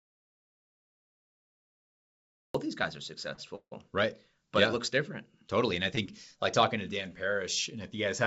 both these guys are successful. Right. But yeah. it looks different. Totally, and I think like talking to Dan Parrish, and if you guys